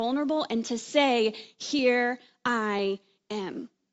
vulnerable, and to say, Here I am.